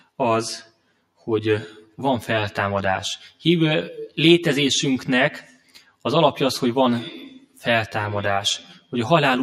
az, hogy van feltámadás. Hívő létezésünknek az alapja az, hogy van feltámadás, hogy a halál